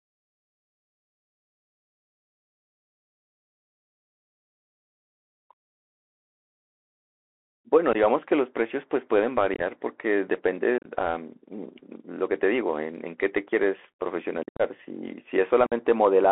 Bueno, digamos que los precios pues pueden variar porque depende, am, mm, lo que te digo, en, en qué te quieres profesionalizar. Si, si es solamente modelado,